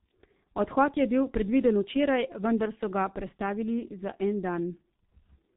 Odhod je bil predviden včeraj, vendar so ga prestavili za en dan.